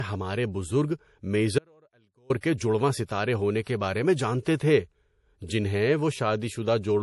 ہمارے بزرگ میزر کے جڑواں ستارے ہونے کے بارے میں جانتے تھے جنہیں وہ شادی شدہ جوڑوں